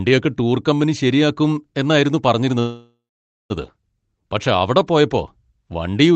വണ്ടിയൊക്കെ tour company ശരിയാക്കും എന്നായിരുന്നു പറഞ്ഞിരുന്നത്, പക്ഷെ അവിടെ പോയപ്പോ വണ്ടിയും